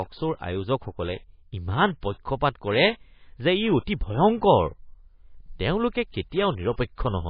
টক শ্ব’ৰ আয়োজকসকলে ইমান পক্ষপাত কৰে যে ই অতি ভয়ংকৰ। তেওঁলোকে কেতিয়াও নিৰপেক্ষ